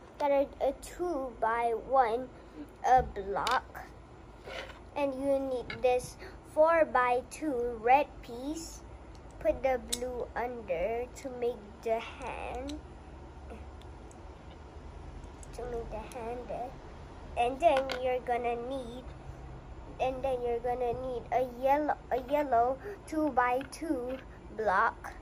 that are a two by one a block and you need this four by two red piece put the blue under to make the hand to move the handle. And then you're gonna need and then you're gonna need a yellow a yellow two by two block